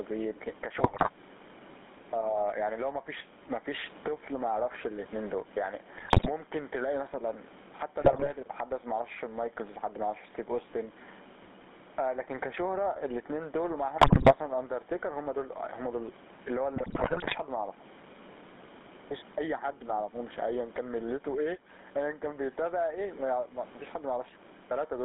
يمكن كشهرة آه يعني لو ما فيش ما فيش طفل ما يعرفش الاتنين دول يعني ممكن تلاقي مثلا حتى لو نادر حد ما يعرفش شون مايكلز حد ما يعرفش ستيف اوستن آه لكن كشهرة الاتنين دول ومعاهم مثلا اندرتيكر هم دول هم دول اللي هو اللي حرفيا مفيش حد ما يعرفه مفيش اي حد ما يعرفهمش ايا كان ملته ايه ايا كان بيتابع ايه ما يع- ما- مفيش حد ما يعرفش الثلاثة دول